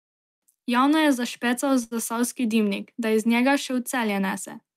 Javno je zašpecal zasavski dimnik, da iz njega še v Celje nese.